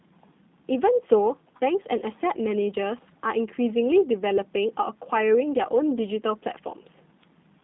even so banks and asset managers are increasingly developing or acquiring their own digital platforms